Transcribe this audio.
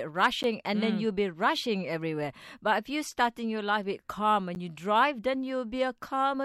rushing, and mm. then you'll be rushing everywhere. But if you starting your life with calm and you drive, then you'll be a calmer